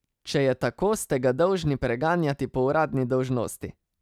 Če je tako, ste ga dolžni preganjati po uradni dolžnosti!